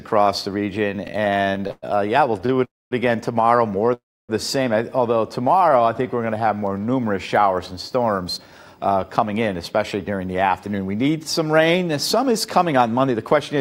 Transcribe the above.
across the region. And uh, yeah, we'll do it again tomorrow, more the same. although tomorrow, I think we're going to have more numerous showers and storms. Uh, coming in, especially during the afternoon. We need some rain. Some is coming on Monday. The question